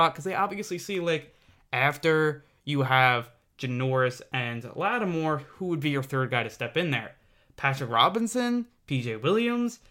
spot because they obviously see like after you have Janoris and Lattimore, who would be your third guy to step in there? Patrick Robinson, PJ Williams,